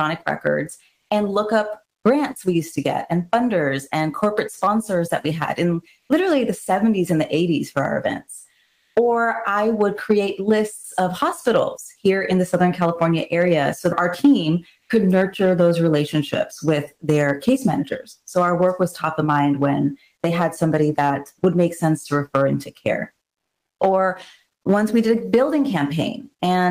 records, and look up grants we used to get and funders and corporate sponsors that we had in literally the 70s and the 80s for our events or I would create lists of hospitals here in the Southern California area so our team could nurture those relationships with their case managers. So our work was top of mind when they had somebody that would make sense to refer into care. Or once we did a building campaign and